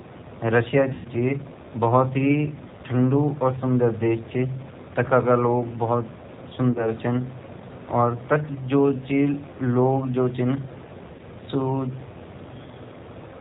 रुसे जू छिन अपरी संस्कृतिते भोत मन्यु जु प्रधानमंत्री अर राष्ट्रपति वोन्दा उ भी बोत टॉपा रन अपा जु जनता ची वेटे इति